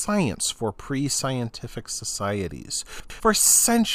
science for pre scientific societies. For centuries,